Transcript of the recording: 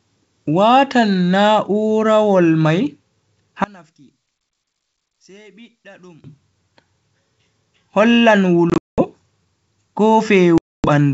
Watan na'urawol mai ha nafki sai bidda dum hollan wulugo ko fewugo bandu.